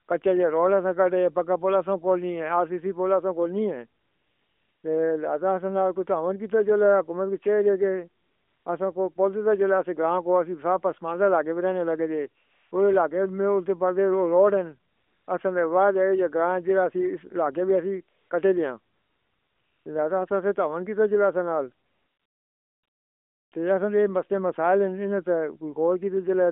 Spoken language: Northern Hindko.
کٹے روڈ پے پکا پل ساں کول نہیں اے۔ آر ٹی سی پل اسیں کول نہیں اے۔ تو اسیں تانبا کیتا جھیلا؟ سرکار کچھ چاہیدا کہ اسیں کو پل تو اسیں گاؤں کو اسیں پاس پنج پرگتی علاقے وچ رہن لگے تھے۔ پورے علاقے وچ اوس پے روڈ اے۔ اساں وچ بوہت سارے گاں جئے علاقے وی کٹے گئے ہن۔ تو اسیں تاوݨ کیتے جالے اسیں ناں۔ تے اسیں تے مست مسلین تاں کوئی تے دی بجائے